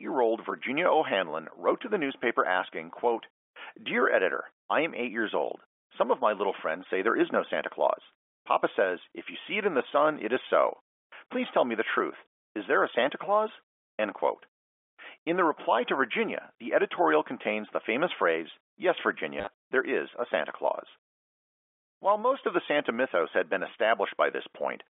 eight-year-old Virginia O'Hanlon wrote to the newspaper asking, quote, Dear editor, I am eight years old. Some of my little friends say there is no Santa Claus. Papa says, if you see it in the sun, it is so. Please tell me the truth. Is there a Santa Claus? End quote. In the reply to Virginia, the editorial contains the famous phrase, Yes, Virginia, there is a Santa Claus. While most of the Santa mythos had been established by this point,